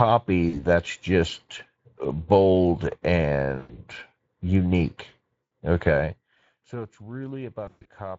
copy that's just bold and unique. Okay. So it's really about the copy.